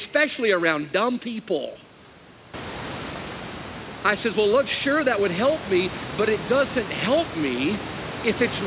especially around dumb people. I says, Well, look, sure, that would help me, but it doesn't help me if it's